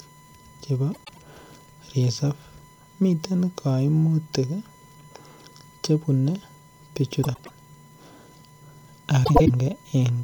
chebo risop miten kaimutik chebunei bichuto agenge eng'